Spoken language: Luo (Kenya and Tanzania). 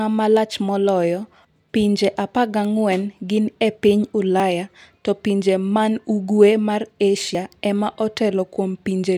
malach moloyo, pinje 14 gin e piny Ulaya, to pinje man ugwe mar Asia ema otelo kuom pinje